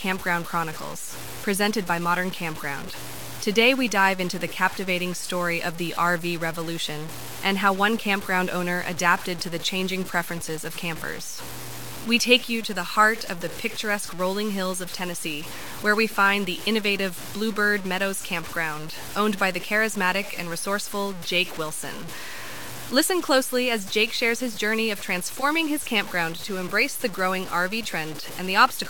Campground Chronicles, presented by Modern Campground. Today we dive into the captivating story of the RV revolution and how one campground owner adapted to the changing preferences of campers. We take you to the heart of the picturesque rolling hills of Tennessee, where we find the innovative Bluebird Meadows Campground, owned by the charismatic and resourceful Jake Wilson, Listen closely as Jake shares his journey of transforming his campground to embrace the growing RV trend and the obstacles